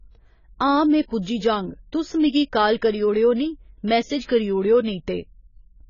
हां में पुज्जी जाह्ङ तुस मिगी काल करी ओड़ेओ निं मेसैज करी ओड़ेओ नेईं ते